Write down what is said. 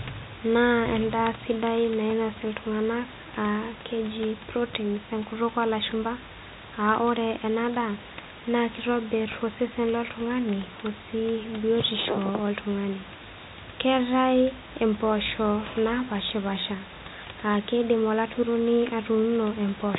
maharagwe naa endaa sidai nainos iltung'ana keji proteins tenkutuk olashumba aa ore ena daa naa kitobir osesen looltung'a osi biotisho oltung'ani keetae mboshok napashipashi aa kidim olaturuno atuno mboshok